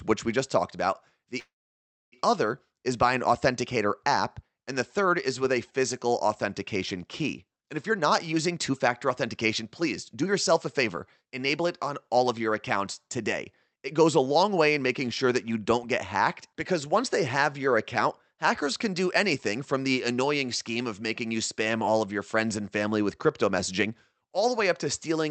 which we just talked about, the other is by an authenticator app, and the third is with a physical authentication key. And if you're not using two factor authentication, please do yourself a favor enable it on all of your accounts today it goes a long way in making sure that you don't get hacked because once they have your account, Hackers can do anything from the annoying scheme of making you spam all of your friends and family with crypto messaging, all the way up to stealing